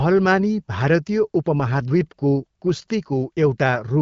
पहलमानी भारतीय उपमहाद्वीपको कुस्तीको एउटा